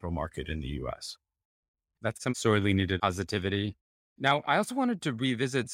market in the US. That's some sorely needed positivity. Now, I also wanted to revisit